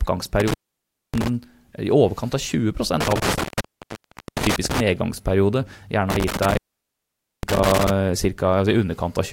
oppgangsperiode nesten i overkant av 20 nedgangsperiode gjerne altså underkant av